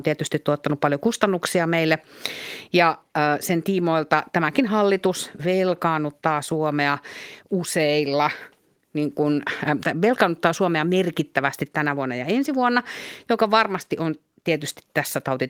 tietysti tuottanut paljon kustannuksia meille ja sen tiimoilta tämäkin hallitus velkaannuttaa Suomea useilla niin kuin, velkaannuttaa Suomea merkittävästi tänä vuonna ja ensi vuonna, joka varmasti on tietysti tässä